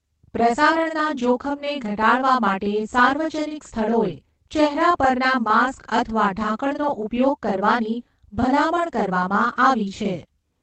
પ્રસારણના જોખમને ઘટાડવા માટે સાર્વજનિક સ્થળોએ ચહેરા પરના માસ્ક અથવા ઢાંકણનો ઉપયોગ કરવાની ભલામણ કરવામાં આવી છે.